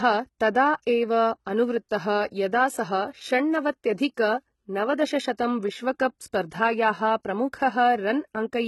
तदा एव अनुवृत्तः यदा सः षण्णवत्यधिक नवदशशतं विश्वकप् स्पर्धायाः प्रमुखः रन् अङ्कयिता